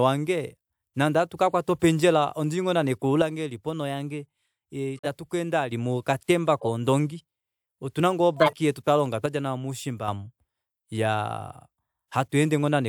wange nande ohatu kakwata opendjela ondili ngoo nanekulu lange eli ponho yange ita tukaenda vali mokatemba koondongi otuna ngoo obaki yetu yetu twalonga twadja nayo moushiimba amu iyaa hatweende ngoo